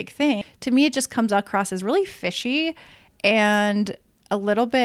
thing. To me, it just comes across as really fishy and a little bit